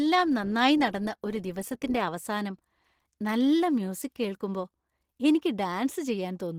എല്ലാം നന്നായി നടന്ന ഒരു ദിവസത്തിന്‍റെ അവസാനം നല്ല മ്യൂസിക് കേൾക്കുമ്പോ എനിക്ക് ഡാൻസ് ചെയ്യാൻ തോന്നും